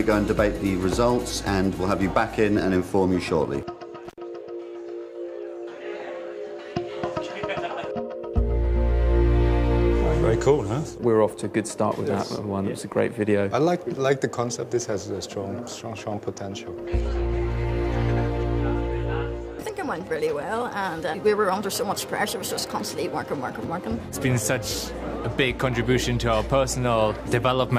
go and debate the results and we'll have you back in and inform you shortly. Very cool, huh? We're off to a good start with yes. that one. Yeah. It was a great video. I like like the concept. This has a strong, strong, strong potential. I think it went really well, and uh, we were under so much pressure. It was just constantly working, working, working. It's been such a big contribution to our personal development.